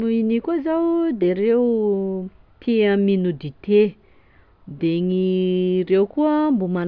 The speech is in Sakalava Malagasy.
koa zao de reo tia mino dite, de gny reo koa mbo mana